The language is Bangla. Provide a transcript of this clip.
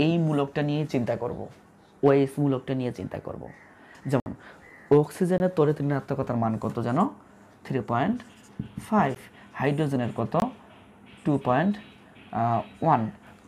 এই মূলকটা নিয়েই চিন্তা করব ওএস মূলকটা নিয়ে চিন্তা করব যেমন অক্সিজেনের তরে তৃণাত্মকতার মান কত যেন থ্রি পয়েন্ট ফাইভ হাইড্রোজেনের কত টু পয়েন্ট ওয়ান